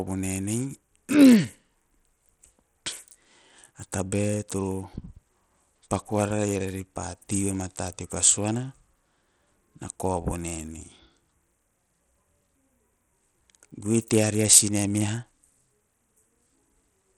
vo naenei a tabae toro paku ara eara repa tei vamata teo kasuana na vo naenei. Goe tea reasi nea meha,